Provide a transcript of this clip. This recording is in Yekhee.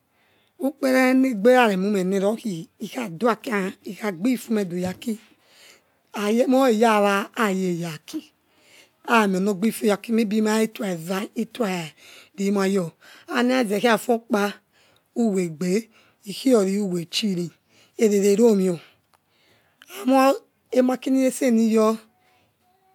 Ukpele nagbe oyaremumeno loho ikha kbi ifufu moduyaki amor iyawa aya eyaki amonogbi fufu yaki maybe mah tua ova or olua limayo aniyazo khia fufu okpa uwe-igbe ikhiolo uwe-echi ri olele lomewo, emaki nilase niyo